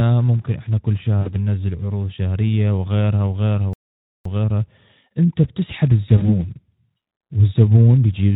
ممكن احنا كل شهر بننزل عروض شهرية وغيرها وغيرها وغيرها انت بتسحب الزبون والزبون بيجيب